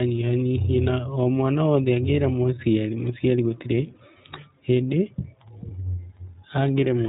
manyihanyihie, na omwana wothe angĩra mũciari, mũciari gũtirĩ hĩndĩ angĩremwo